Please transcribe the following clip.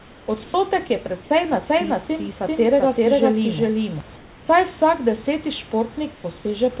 Odstotek je precej nad tistim, katerega si želimo, vsaj vsak deseti športnik poseže